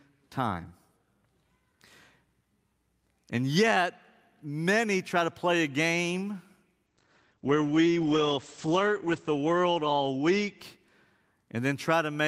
time. And yet, many try to play a game where we will flirt with the world all week and then try to